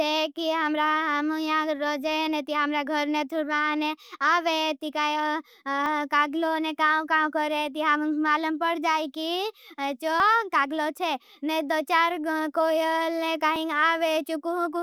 जे। कि हम्रा हम्रा याँ रोजे ने। ती हम्रा घरने थुर्बाने आवे ती काई कागलो ने काउ काउ करे। ती हम्रा मालम पड़ जाई। की चो कागलो छे ने तो चार कोयल ने काहिंग आवे चो कुँ